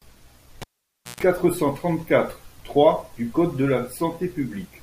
quatre cent trente-quatre-trois du code de la santé publique.